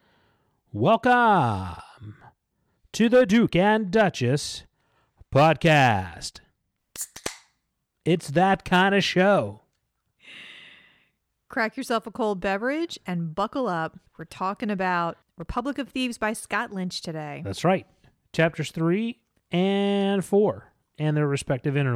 Welcome to the Duke and Duchess podcast. It's that kind of show. Crack yourself a cold beverage and buckle up. We're talking about Republic of Thieves by Scott Lynch today. That's right. Chapters 3 and 4 and their respective